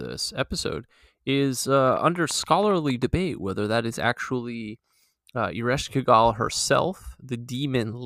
this episode is uh, under scholarly debate whether that is actually uh, Ereshkigal herself, the demon